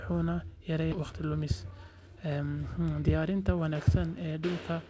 wuxuuna yareeyaa waqti lumis. Diyaarinta wanaagsan ee dhulku